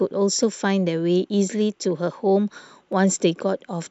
could also find their way easily to her home once they got off the